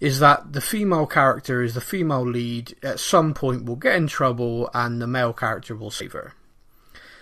is that the female character is the female lead at some point will get in trouble and the male character will save her.